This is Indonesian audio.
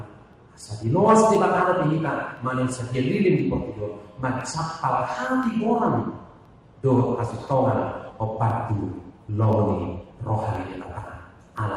Asa dinos di kita mana yang sedia lilin di potiyo sapa hati orang do asitongan o lawan ini rohani na Bwana